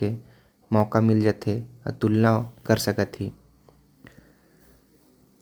साकत ही।